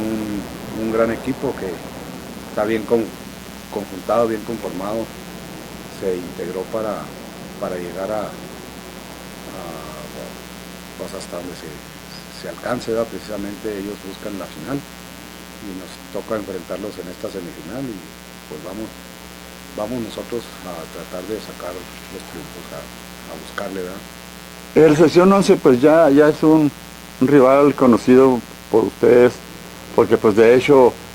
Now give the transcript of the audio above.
un, gran equipo que está bien con, conjuntado, bien conformado. Se integró para, para llegar a, a pues, hasta donde se, alcance, precisamente ellos buscan la final y nos toca enfrentarlos en esta semifinal y pues vamos, vamos nosotros a tratar de sacar los triunfos, a, buscarle, ¿verdad? El Sección 11 pues ya, ya es un, rival conocido por ustedes, porque pues de hecho